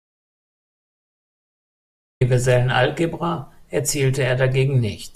universellen Algebra erzielte er dagegen nicht.